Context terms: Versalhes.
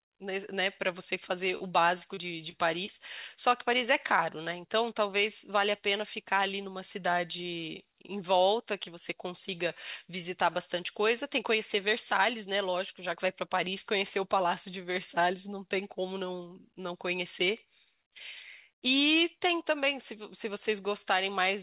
né, né, para você fazer o básico de, de Paris. Só que Paris é caro, né? Então talvez valha a pena ficar ali numa cidade em volta, que você consiga visitar bastante coisa. Tem que conhecer Versalhes, né? Lógico, já que vai para Paris, conhecer o Palácio de Versalhes, não tem como não, não conhecer. E tem também, se, vo- se vocês gostarem mais